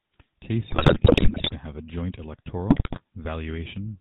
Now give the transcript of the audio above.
Tayside continues to have a joint electoral, valuation,